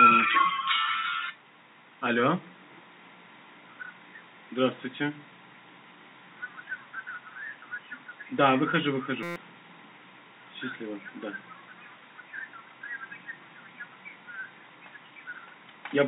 Алло. Здравствуйте. Да, выхожу, выхожу. Счастливо, да. Я